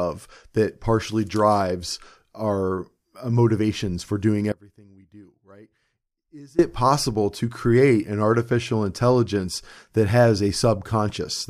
of that partially drives our motivations for doing it possible to create an artificial intelligence that has a subconscious